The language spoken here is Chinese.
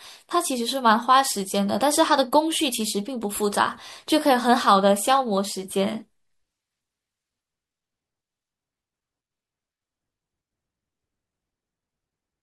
它其实是蛮花时间的。但是它的工序其实并不复杂，就可以很好的消磨时间。